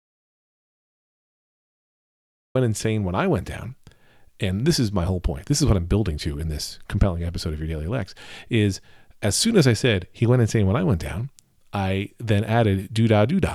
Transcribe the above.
went insane when I went down. And this is my whole point. This is what I'm building to in this compelling episode of Your Daily Lex is – as soon as I said he went insane when I went down, I then added doo da doo da